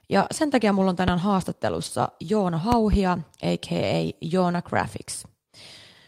Ja sen takia mulla on tänään haastattelussa Joona Hauhia, a.k.a. Joona Graphics.